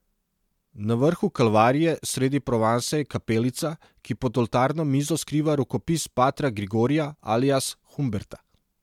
Na vrhu Kalvarije sredi Provanse je kapelica, ki pod oltarno mizo skriva rokopis patra Grigorija, alias Humberta.